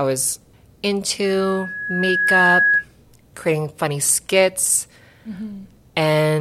was into, makeup, creating funny skits. Mm-hmm. And